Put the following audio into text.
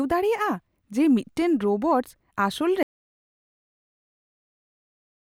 ᱫᱟᱲᱮᱭᱟᱜᱼᱟ ᱡᱮ ᱢᱤᱫᱴᱟᱝ ᱨᱳᱵᱚᱴᱥ ᱟᱥᱚᱞᱨᱮ